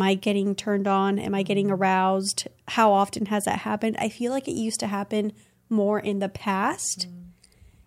i getting turned on am i getting mm-hmm. aroused how often has that happened i feel like it used to happen more in the past mm.